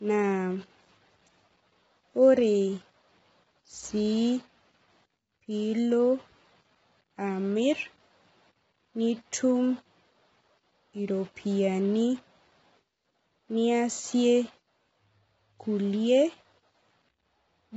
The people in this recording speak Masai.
naa ore sii piilo amirr nitum iropiani niasie kulie